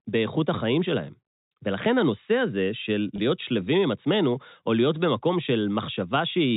באיכות החיים שלהם. ולכן הנושא הזה של להיות שלווים עם עצמנו, או להיות במקום של מחשבה שהיא